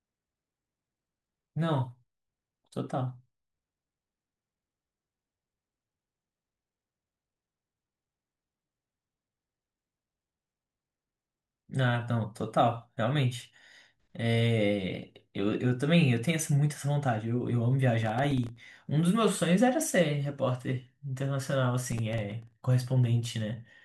Não, total. Ah, não, total, realmente. É, eu, eu também, eu tenho essa, muito essa vontade. Eu, eu amo viajar e um dos meus sonhos era ser repórter internacional, assim, é, correspondente, né?